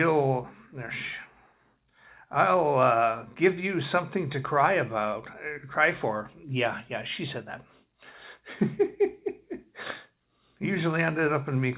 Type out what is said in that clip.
You'll. There's, I'll uh, give you something to cry about, uh, cry for. Yeah, yeah, she said that. Usually ended up in me